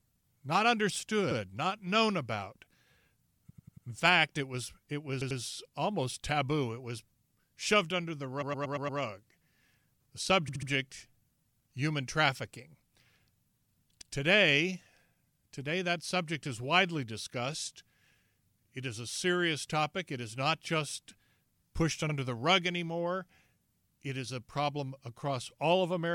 not understood, not known about. In fact, it was it was almost taboo. It was shoved under the rug. The subject, human trafficking. Today, today that subject is widely discussed. It is a serious topic. It is not just pushed under the rug anymore. It is a problem across all of